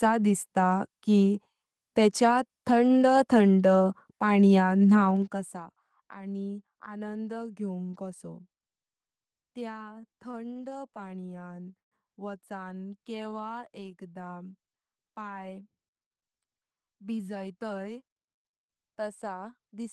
दिसता कि तेचया थंड थंड पाण्यां न्हायूंग कसां, आनी आनंद घेवंग कसो। त्या थंड पाण्यां वाचन केवा एकदा पाय भीजैतै तश